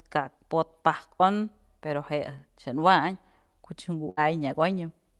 ka'ak pot pa'ajk on pero je'e ëch je'e waynkuch kuay nyak onyë.